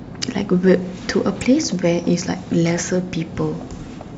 like a weird to a place where is like lesser people